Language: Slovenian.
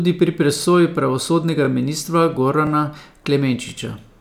Tudi pri presoji pravosodnega ministra Gorana Klemenčiča.